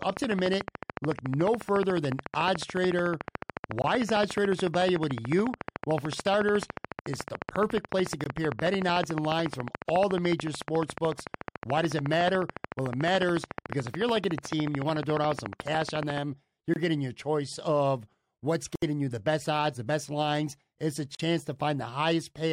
up to the minute, look no further than Odds Trader. Why is Odds Trader so valuable to you? Well, for starters, it's the perfect place to compare betting odds and lines from all the major sports books. Why does it matter? Well, it matters because if you're liking a team, you want to throw down some cash on them. You're getting your choice of what's getting you the best odds, the best lines. It's a chance to find the highest